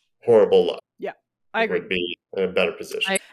horrible luck. I agree. would be in a better position. I